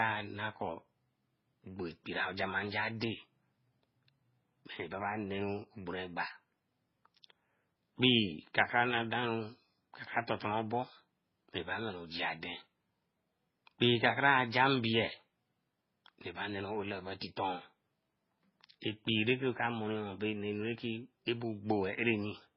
ba kor ku boh kpee ra oou jama nja dey kpee baba neru boren egba, kpee kra kra na danru, kakara totoero obo, eba loro ojie aden. kpee kakara jah mbie leba lern ani ra titon ekpee ra ke ka mo bey anu rake abo gboeh arani